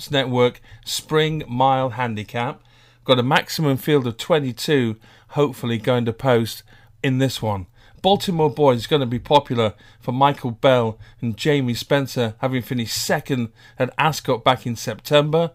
Network Spring Mile Handicap. Got a maximum field of 22, hopefully going to post in this one. Baltimore Boy is going to be popular for Michael Bell and Jamie Spencer having finished second at Ascot back in September.